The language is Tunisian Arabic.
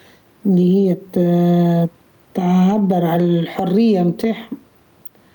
، إلي هى تعبر عالحريه تاعهم